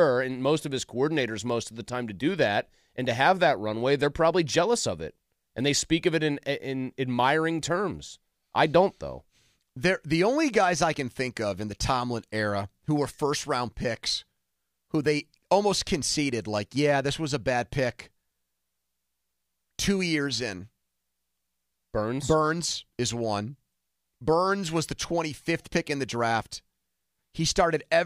and most of his coordinators most of the time to do that and to have that runway, they're probably jealous of it. And they speak of it in in admiring terms. I don't though. They're the only guys I can think of in the Tomlin era who were first round picks who they almost conceded like, yeah, this was a bad pick. 2 years in. Burns. Burns is one. Burns was the 25th pick in the draft. He started